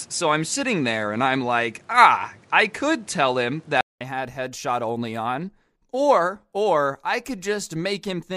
So I'm sitting there and I'm like, ah, I could tell him that I had headshot only on. Or, or I could just make him think